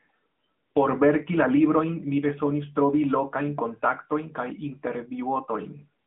Por verki la librojn mi bezonis trovi lokajn kontaktojn kaj intervjuotojn.